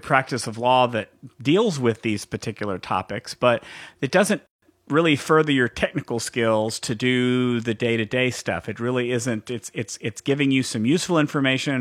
practice of law that deals with these particular topics, but it doesn't really further your technical skills to do the day-to-day stuff. It really isn't it's it's it's giving you some useful information